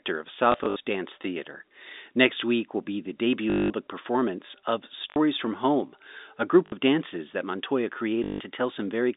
of Safos Dance Theater. Next week will be the debut public performance of Stories from Home, a group of dances that Montoya created to tell some very